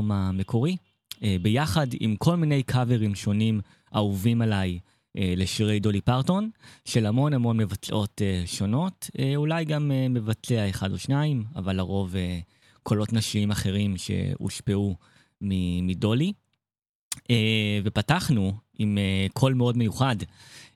המקורי, ביחד עם כל מיני קאברים שונים אהובים עליי. לשירי דולי פרטון, של המון המון מבצעות שונות, אולי גם מבצע אחד או שניים, אבל לרוב קולות נשיים אחרים שהושפעו מדולי. ופתחנו עם אה, קול מאוד מיוחד,